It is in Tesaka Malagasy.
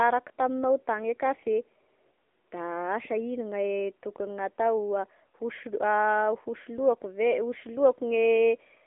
raraky tamignao tagny e kafe, da asa ino gne tokony gn'atao hoso- hosoloako ve, hosoloako gne